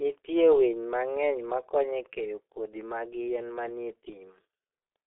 Nitie winy mang'eny makonyo e keyo kodhi mag yien manie thim.